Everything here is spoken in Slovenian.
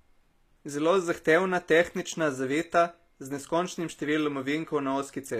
Zelo zahtevna, tehnična, zavita, z neskončnim številom ovinkov na ozki